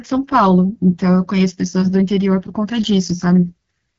de São Paulo. Então, eu conheço pessoas do interior por conta disso, sabe?